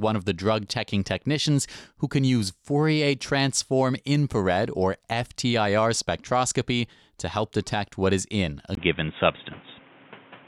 one of the drug checking technicians who can use Fourier transform infrared or FTIR spectroscopy to help detect what is in a given substance.